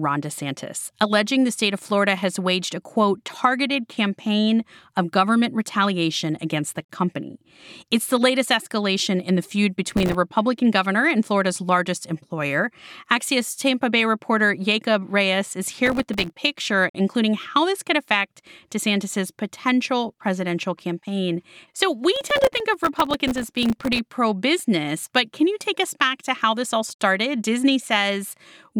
Ron DeSantis, alleging the state of Florida has waged a quote, targeted campaign of government retaliation against the company. It's the latest escalation in the feud between the Republican governor and Florida's largest employer. Axios Tampa Bay reporter Yacob Reyes is here with the big picture, including how this could affect DeSantis's potential presidential campaign. So we tend to think of Republicans as being pretty pro business, but can you take us back to how this all started? Disney says